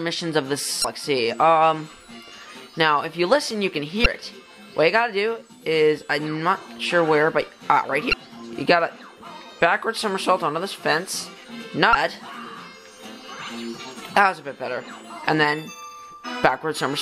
missions of this galaxy. Um, now, if you listen, you can hear it. What you gotta do is, I'm not sure where, but, ah, right here. You gotta backward somersault onto this fence. Not that. That was a bit better. And then, backwards somersault